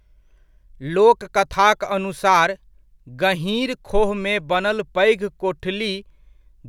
लोककथाक अनुसार, गहीँर खोहमे बनल पैघ कोठली